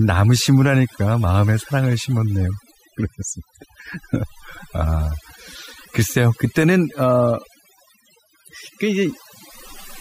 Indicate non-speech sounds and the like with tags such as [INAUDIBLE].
나무 심으라니까 마음에 사랑을 심었네요. [LAUGHS] 그렇습니다. [LAUGHS] 아, 글쎄요. 그때는, 어, 그 이제,